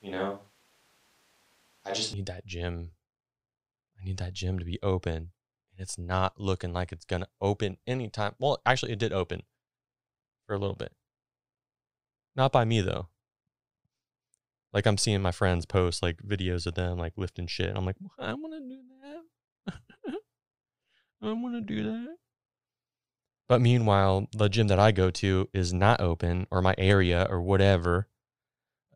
you know? I just need that gym. I need that gym to be open. And it's not looking like it's going to open anytime. Well, actually, it did open for a little bit. Not by me, though. Like, I'm seeing my friends post like videos of them like lifting shit. I'm like, I want to do that. I want to do that. But meanwhile, the gym that I go to is not open or my area or whatever.